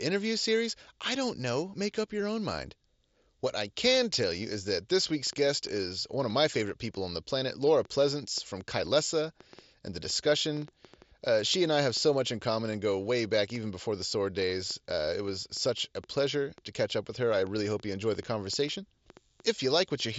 interview series? I don't know. Make up your own mind. What I can tell you is that this week's guest is one of my favorite people on the planet, Laura Pleasants from Kylesa and the discussion. Uh, she and I have so much in common and go way back even before the sword days. Uh, it was such a pleasure to catch up with her. I really hope you enjoy the conversation. If you like what you're